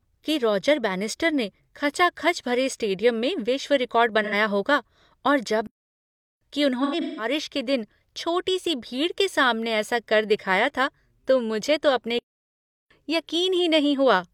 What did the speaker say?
कि Roger Bannister खचाखच भरे स्टेडियम में विश्व रिकॉर्ड बनाया होगा और जब कि उन्होंने बारिश के दिन छोटी सी भीड़ के सामने ऐसा कर दिखाया था, तो मुझे तो अपने यकीन ही नहीं हुआ।